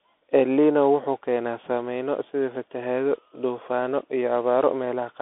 Elnino wuxuu keenaa saameyno sida fatahaado, duufaano iyo abaaro meelaha